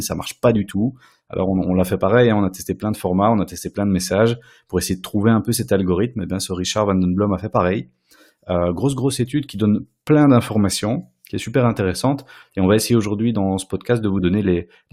ça marche pas du tout. Alors on, l'a fait pareil, hein. on a testé plein de formats, on a testé plein de messages pour essayer de trouver un peu cet algorithme. Et eh bien ce Richard Vandenblom a fait pareil. Euh, grosse grosse étude qui donne plein d'informations, qui est super intéressante. Et on va essayer aujourd'hui dans ce podcast de vous donner